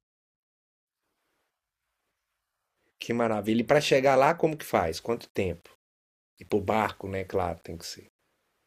Que maravilha. E para chegar lá, como que faz? Quanto tempo? E pro barco, né? Claro, tem que ser.